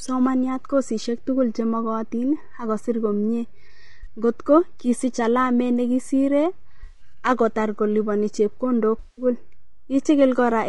kipsomaniat kosisiek tugul chemogotiin ak kosiir komyee, ngoot koo ngisiich alameet negisireen ak kotaar kolibonii chepkondook tugul, ichigiil koraa